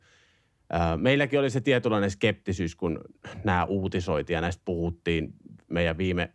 ää, meilläkin oli se tietynlainen skeptisyys, kun nämä uutisoitiin ja näistä puhuttiin meidän viime,